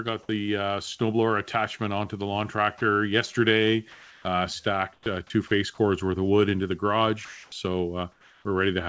Got the uh, snowblower attachment onto the lawn tractor yesterday. Uh, stacked uh, two face cords worth of wood into the garage, so uh, we're ready to